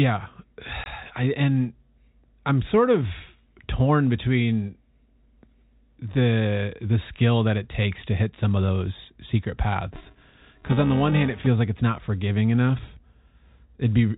yeah, I and I'm sort of torn between the the skill that it takes to hit some of those secret paths, because on the one hand, it feels like it's not forgiving enough. It'd be